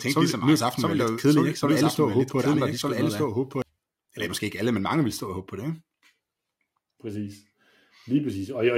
tænkte ligesom mig, så ville, der så ville nyhedsaften være lidt kedelig. Ikke? Så ville alle stå og håbe på, at andre de skyder noget af. Eller måske ikke alle, men mange ville stå og håbe på det. Ikke? Præcis. Lige præcis. Og jeg,